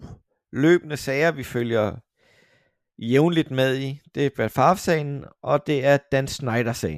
løbende sager, vi følger jævnligt med i, det er Brad sagen og det er Dan Snyder-sagen.